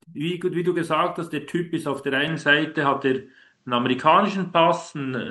wie, gut- wie du gesagt hast, der Typ ist auf der einen Seite, hat er einen amerikanischen Pass, einen,